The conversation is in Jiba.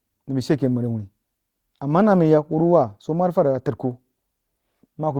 nəng bəi she keh məri a wuni a nalnim ye yag wuruwah soo mah rig fahd rig a təd kuh mah a kuh